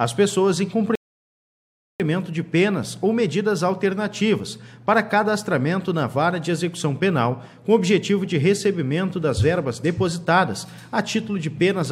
às pessoas em cumprimento de penas ou medidas alternativas para cadastramento na vara de execução penal, com objetivo de recebimento das verbas depositadas a título de penas